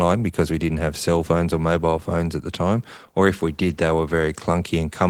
because we didn't have cell phones or mobile phones at the time. Or if we did, they were very clunky and